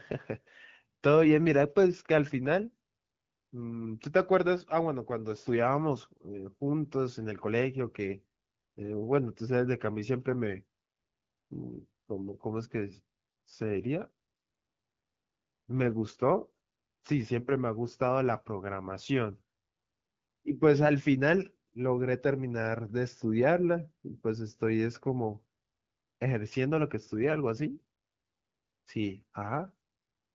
Todo bien, mira, pues que al final, mm, ¿tú te acuerdas? Ah, bueno, cuando estudiábamos eh, juntos en el colegio, que, eh, bueno, tú sabes de que a mí siempre me, mm, ¿cómo, cómo es que sería? Me gustó. Sí, siempre me ha gustado la programación. Y pues al final logré terminar de estudiarla. Y pues estoy es como ejerciendo lo que estudié, algo así. Sí, ajá.